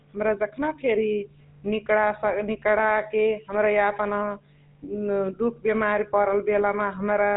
हमरा जखाने फेरी निकणाके हमरा यापन दुख बिमारी परल बेला मा